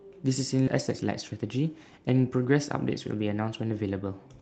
this is in asset light strategy and progress updates will be announced when available